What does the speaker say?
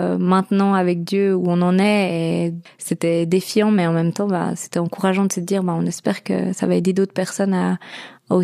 maintenant avec Dieu où on en est et c'était défiant mais en même temps bah, c'était encourageant de se dire bah, on espère que ça va aider d'autres personnes à,